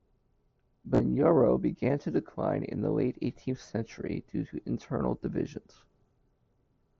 Bunyoro began to decline in the late eighteenth century due to internal divisions.